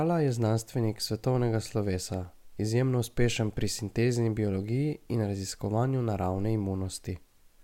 je znanstvenik svetovnega slovesa, izjemno uspešen pri sintezni biologiji in raziskovanju naravne imunosti.